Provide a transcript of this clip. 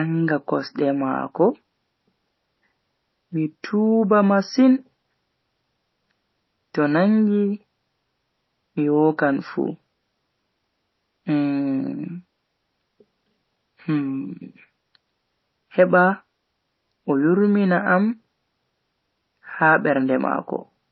nanga kosde mako mi tuuba masin to nangi mi wokan fu heba o yurmina am ha bernde mako.